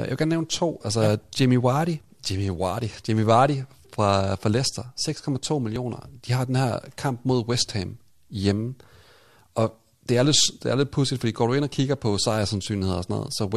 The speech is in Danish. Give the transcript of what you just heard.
jeg vil gerne nævne to. Altså ja. Jimmy Wardy, Jimmy Wardy, Jimmy Vardy fra, fra Leicester. 6,2 millioner. De har den her kamp mod West Ham hjemme. Og det er lidt, det er lidt pudsigt, fordi går du ind og kigger på sejrsandsynligheder og sådan noget, så